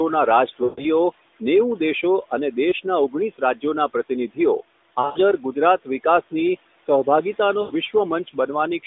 દેશોના રાજદ્વારીઓ, નેવું દેશો અને દેશના ઓગણીસ રાજયોના પ્રતિનિધિઓ, હાજર ગુજરાત વિકાસની, સહભાગીતાનો વિશ્વમંચ બનવાની